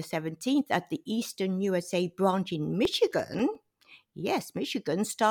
17th, at the Eastern USA branch in Michigan, Yes, Michigan, starting